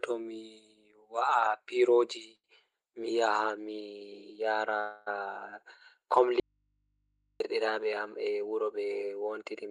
to So tawii miɗo waɗa jaɓde kala toɓɓere ngal ɗiɗi, mi waɗataa jaɓde fowrude, ndee toɓɓere ɗuum o waɗataa heɓa miɗo njaɓɓude e heewondirde